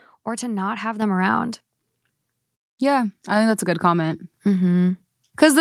or to not have them around. Yeah, I think that's a good comment. hmm Cuz